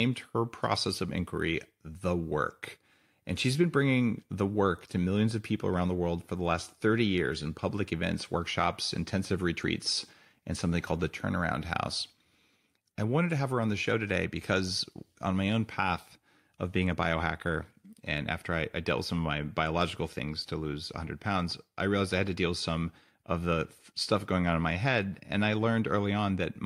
named her process of inquiry the work. And she's been bringing the work to millions of people around the world for the last 30 years in public events, workshops, intensive retreats, and something called the Turnaround House. I wanted to have her on the show today because on my own path of being a biohacker, and after I, I dealt with some of my biological things to lose 100 pounds, I realized I had to deal with some of the stuff going on in my head. And I learned early on that